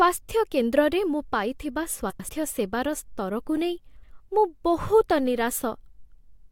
ସ୍ୱାସ୍ଥ୍ୟ କେନ୍ଦ୍ରରେ ମୁଁ ପାଇଥିବା ସ୍ୱାସ୍ଥ୍ୟସେବାର ସ୍ତରକୁ ନେଇ ମୁଁ ବହୁତ ନିରାଶ।